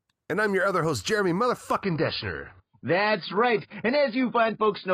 and I'm your other host, Jeremy Motherfucking Deschner. That's right. And as you find, folks know,